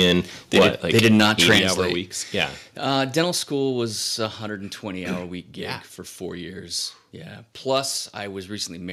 in they what did, like they did not translate hour weeks yeah uh, dental school was a 120 hour week gig yeah. for four years yeah plus i was recently